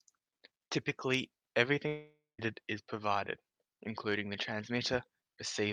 Typically, everything needed is provided, including the transmitter, receiver